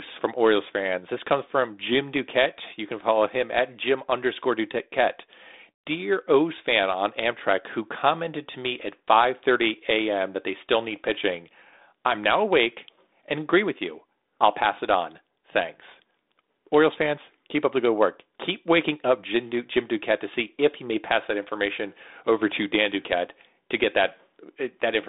from Orioles fans. This comes from Jim Duquette. You can follow him at Jim underscore Duquette dear O's fan on Amtrak who commented to me at 5:30 a.m. that they still need pitching. I'm now awake and agree with you. I'll pass it on. Thanks. Orioles fans, keep up the good work. Keep waking up Jim, du- Jim Duquette to see if he may pass that information over to Dan Duquette to get that that